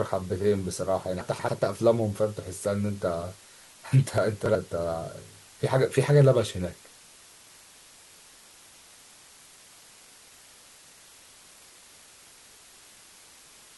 حبتين بصراحه يعني حتى حتى افلامهم فاهم تحسها ان انت انت لا انت انت في حاجه في حاجه لبش هناك